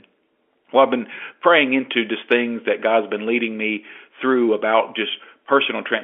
Well, I've been praying into just things that God's been leading me through about just personal